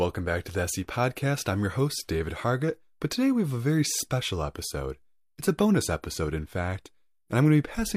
welcome back to the SE Podcast. I'm your host, David Hargett, but today we have a very special episode. It's a bonus episode, in fact, and I'm going to be passing